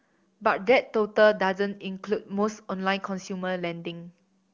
but that total doesn't include most online consumer lending